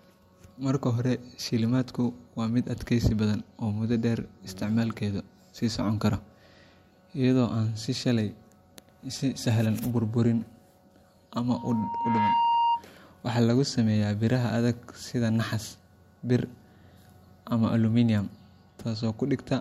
Marka hore, shilimaantu waa mid adkeysi badan oo muddo dheer isticmaalkeedu sii socon karo, iyadoo aan si sahlan u burburin ama u dumin. Waxa lagu sameeyaa biraha adag sida naxaas, bir, ama aluminium taasoo ka dhigta